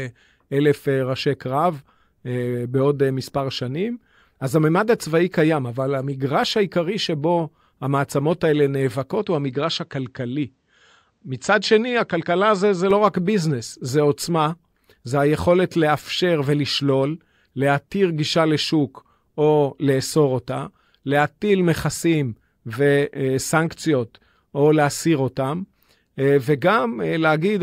לאלף ראשי קרב בעוד מספר שנים. אז הממד הצבאי קיים, אבל המגרש העיקרי שבו המעצמות האלה נאבקות הוא המגרש הכלכלי. מצד שני, הכלכלה זה, זה לא רק ביזנס, זה עוצמה, זה היכולת לאפשר ולשלול, להתיר גישה לשוק או לאסור אותה, להטיל מכסים וסנקציות או להסיר אותם, אה, וגם אה, להגיד